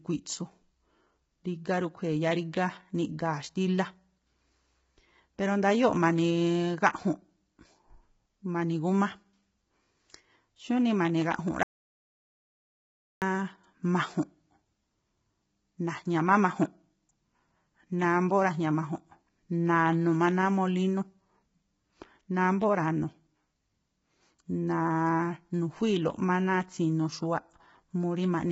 mi̱kuiꞌtsu, rígá rúꞌkhui̱, yáá rígá, niꞌga̱a̱ xtílá. Pero ndayóo̱ꞌ ma̱ni̱ gaꞌju̱nꞌ, ma̱ni̱ guma. Xújnii ma̱ni̱ gaꞌju̱nꞌ mááá maju̱nꞌ, na̱jña̱ má maju̱nꞌ, námbóꞌ ra̱jña̱ maju̱nꞌ, na̱nu̱ má náa̱ molínú, námbóꞌ ra̱nu̱, na̱nu̱juíi̱lo má náa̱ tsi̱nu̱ xúwáꞌmu rí ma̱ꞌni